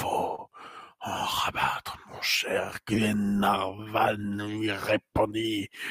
faut en rabattre, mon cher Glenarvan, lui répondit